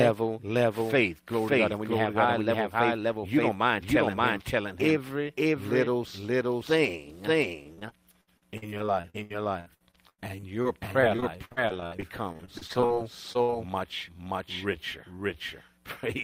level faith. Glory to God. And when you have high level faith, you don't mind telling Him every little thing in your life. And your prayer life becomes so much richer. Praise